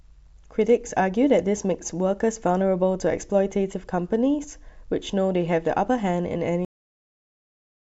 critics argue that this makes workers vulnerable to exploitative companies which know they have the upper hand in any